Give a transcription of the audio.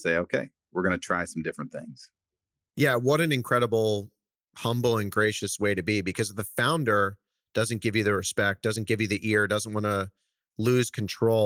say, okay, we're going to try some different things. Yeah, what an incredible, humble and gracious way to be because the founder doesn't give you the respect, doesn't give you the ear, doesn't want to lose control,